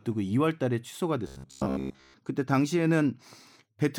앞두고 2월 달에 취소가 됐었죠. 그때 당시에는 베트남